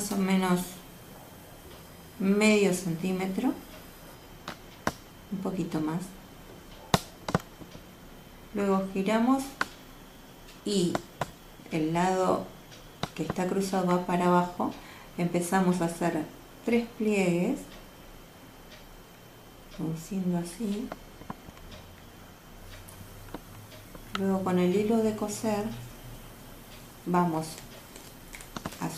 o menos medio centímetro, un poquito más luego giramos y el lado que está cruzado va para abajo empezamos a hacer tres pliegues siendo así luego con el hilo de coser vamos a